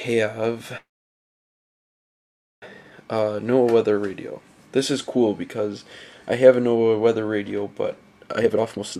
have uh, NOAA weather radio. This is cool because I have a NOAA weather radio, but I have it off most of